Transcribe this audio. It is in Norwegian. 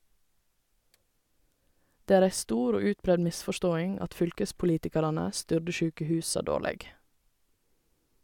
Det er ei stor og utbreidd misforståing at fylkespolitikarane styrde sjukehusa dårleg.